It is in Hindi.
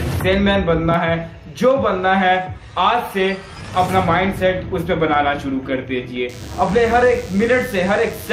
सेलमैन बनना है जो बनना है आज से अपना माइंड सेट उस पर बनाना शुरू कर दीजिए अपने हर एक मिनट से हर एक सेकंड